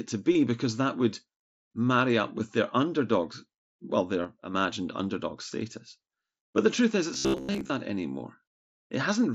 it to be, because that would marry up with their underdogs, well, their imagined underdog status. But the truth is, it's not like that anymore. It hasn't